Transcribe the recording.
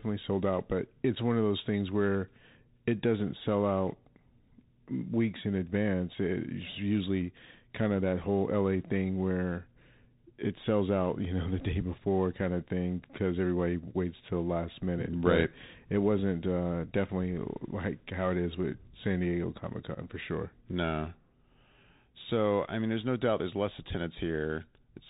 definitely sold out. But it's one of those things where it doesn't sell out weeks in advance. It's usually kind of that whole LA thing where it sells out, you know, the day before kind of thing because everybody waits till the last minute. Right. But it wasn't uh, definitely like how it is with San Diego Comic Con for sure. Nah. So, I mean, there's no doubt there's less attendance here. It